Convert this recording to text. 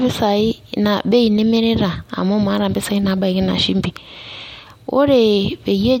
pisai ina bei nimirita amu maata mpisai nabaikibina shumbi? Ore peyie